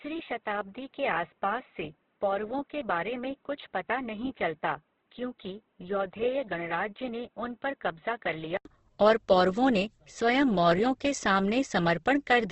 शताब्दी के आसपास से पौरवों के बारे में कुछ पता नहीं चलता क्योंकि यौधेय गणराज्य ने उन पर कब्ज़ा कर लिया और पौरवों ने स्वयं मौर्यों के सामने समर्पण कर